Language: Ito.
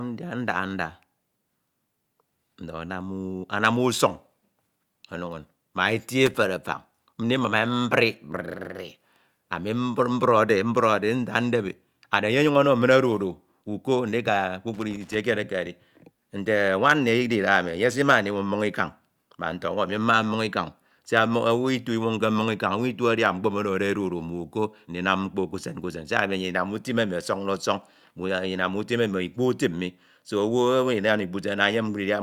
ndade ndahe nda ndọhọ anam usañ ono inñ ma eti efere afañ. Ndibum e mbrik briiik. Anu mbruọde e mbruọde e nda ndebi ane enye ọuyuñ ono min odudu uko ndika kpukpru itie kied ekeded. Nte nwam nni edede idahami enye esima ndinwoñ mmoñ ikan ma ntọ nwọn, ami mmsha mmoñ ikañi siak owu ito inwonke mmoñ ikañ. Owu adia mkpo emi onode e edudu ma uko ndinam mkpo ke usen ke usen siak edide nnyin inam utim ọsọnde ọsiñ, nnyin inam nnyin ikpo utim me, ɛeo owu anamde ikpo utim ana efem